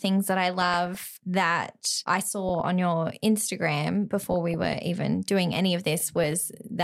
things that I love that I saw on your Instagram before we were even doing any of this was